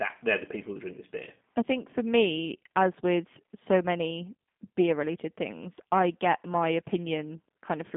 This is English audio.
That they're the people that drink this beer. I think for me, as with so many beer related things, I get my opinion kind of from